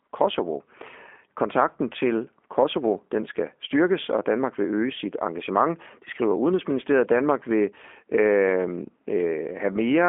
Kosovo. Kontakten til Kosovo, den skal styrkes, og Danmark vil øge sit engagement. Det skriver Udenrigsministeriet. Danmark vil øh, øh, have mere